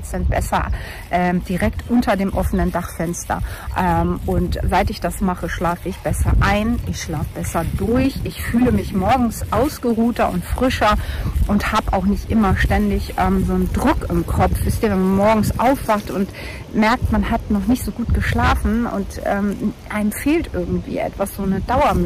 Prozent besser, ähm, direkt unter dem offenen Dachfenster. Ähm, und seit ich das mache, schlafe ich besser ein, ich schlafe besser durch, ich fühle mich morgens ausgeruhter und frischer und habe auch nicht immer ständig ähm, so einen Druck im Kopf. Wisst ihr, wenn man morgens aufwacht und merkt, man hat noch nicht so gut geschlafen und ähm, einem fehlt irgendwie etwas, so eine